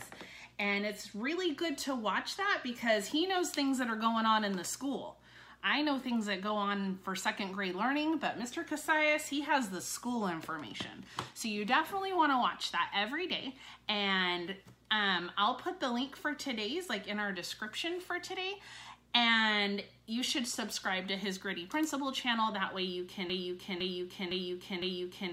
And it's really good to watch that because he knows things that are going on in the school. I know things that go on for second grade learning, but Mr. Casallas, he has the school information. So you definitely want to watch that every day. And um, I'll put the link for today's, like in our description for today. And you should subscribe to his Gritty Principal channel. That way you can day